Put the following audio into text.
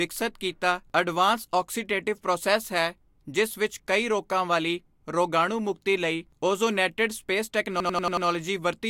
ਵਿਕਸਤ ਕੀਤਾ, advance oxidative process ਹੈ ਜਿਸ ਵਿੱਚ ਕਈ ਰੋਕਾਂ ਵਾਲੀ ਰੋਗਾਣੂ ਮੁਕਤੀ ਲਈ ਓਜ਼ੋਨੈਟਡ ਸਪੇਸ ਟੈਕਨੋਲੋਜੀ ਵਰਤੀ